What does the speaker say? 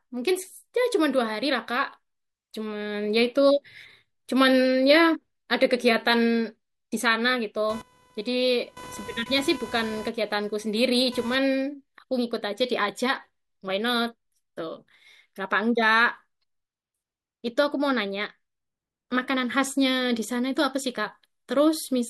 Mungkin s- ya cuma dua hari lah Kak. Cuman ya itu cuman ya ada kegiatan di sana gitu. Jadi sebenarnya sih bukan kegiatanku sendiri, cuman aku ngikut aja diajak. Why not? Tuh. Kenapa enggak? Itu aku mau nanya, makanan khasnya di sana itu apa sih Kak? Terus